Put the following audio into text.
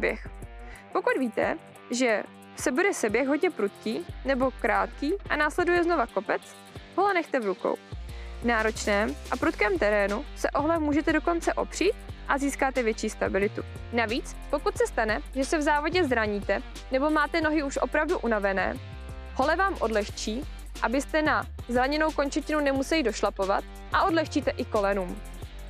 běh. Pokud víte, že se bude seběh hodně prudký nebo krátký a následuje znova kopec, hola nechte v rukou. V náročném a prudkém terénu se ohle můžete dokonce opřít a získáte větší stabilitu. Navíc, pokud se stane, že se v závodě zraníte nebo máte nohy už opravdu unavené, hole vám odlehčí, abyste na zraněnou končetinu nemuseli došlapovat a odlehčíte i kolenům.